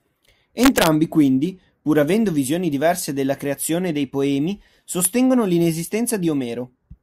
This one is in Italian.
Entrambi quindi, pur avendo visioni diverse della creazione dei poemi sostengono l'inesistenza di Omero.